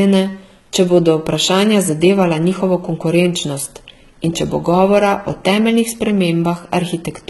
če bodo vprašanja zadevala njihovo konkurenčnost in če bo govora o temeljnih spremembah arhitekture